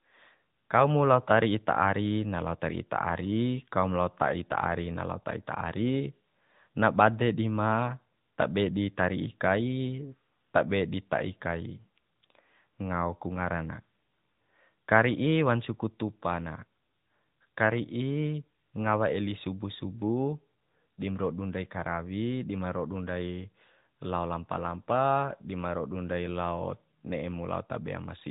kaumu lao tari'i ta ari na lao tari'i ta ari kaum lao ta'i ta ari na lao ta'i ta ari na bade di ma tabe di tari'i kai tabe di ta'i kai ngao ku ngara na kari'i wancu ku tupa na kari'i ngawa eli subu subu dim rodun re karawi dima radu ndai lao lampa lampa dima radu ndai lao ne'e mu lao tabe aima